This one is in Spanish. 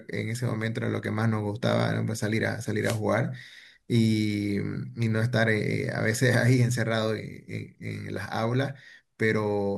en ese momento era lo que más nos gustaba, ¿no? Pues salir a, salir a jugar y, mm, y no estar eh, a veces ahí encerrado en, en- en las aulas, pero